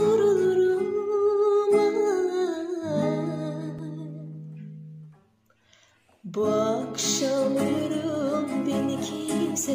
Bu akşam yürüm beni kimse